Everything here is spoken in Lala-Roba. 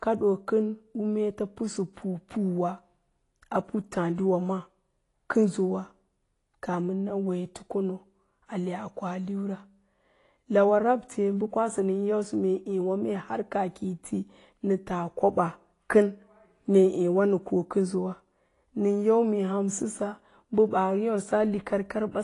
kaɗii kən, u meeta pusapu pu puwa a puttá ádiiwa ma kənsowa kamin nana wo yitə kono ale a wo a koa liura, lauwa rabte bə kwasə mee ééwá mee har kanh ki yi ti na taa koba̱ kən ééwá nə ko kənsowa, nən yau mee hansəsə mbə ɓaa yóasa likar karwa ɓa